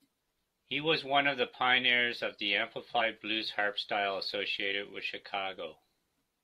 He was one of the pioneers of the amplified blues harp-style associated with Chicago.